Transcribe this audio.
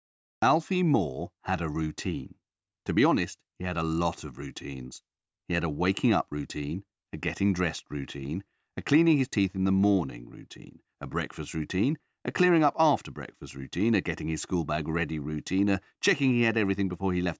Alfie Moore had a routine. To be honest, he had a lot of routines. He had a waking up routine, a getting dressed routine, a cleaning his teeth in the morning routine, a breakfast routine, a clearing up after breakfast routine, a getting his school bag ready routine, a checking he had everything before he left